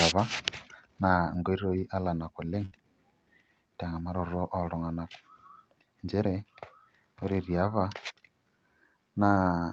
apa naa nkooitoi alanak oleng' nchere ore tiapa naa